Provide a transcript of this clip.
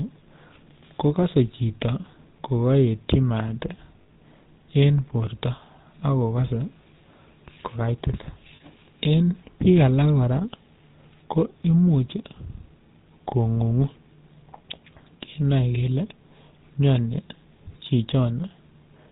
ko kase chito ko kaetyi mat en borto ak kogase ko kaitit. En biik alak kora ko imuch kongungu kenoe kele miani chichon